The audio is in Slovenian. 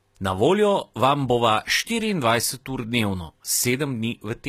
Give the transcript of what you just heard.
Na voljo vam bova štiriindvajset ur dnevno, sedem dni v